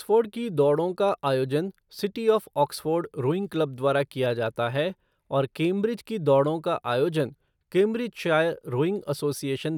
Oxford की दौड़ों का आयोजन city of Oxford rowing club द्वारा किया जाता है और केम्ब्रिज की दौड़ों का आयोजन केम्ब्रिजशायर रोइंग एसोसिएशन